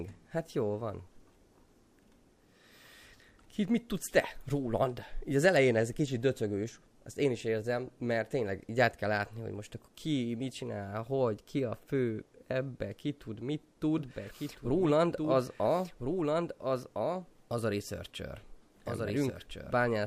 Hát jó van. Kit mit tudsz te, Roland? Így az elején ez egy kicsit döcögős, ezt én is érzem, mert tényleg így át kell látni, hogy most akkor ki mit csinál, hogy, ki a fő ebbe, ki tud, mit tud. Roland az a az a researcher emberünk, bányászni